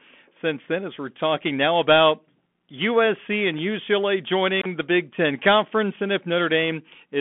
since then as we're talking now about USC and UCLA joining the Big Ten Conference and if Notre Dame